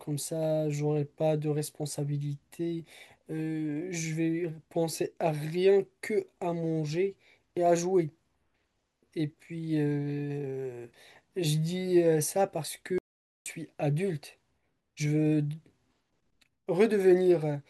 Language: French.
comme ça j'aurai pas de responsabilité. Euh, je vais penser à rien que à manger et à jouer. Et puis euh, je dis euh, ça parce que suis adulte. Je veux d- redevenir euh,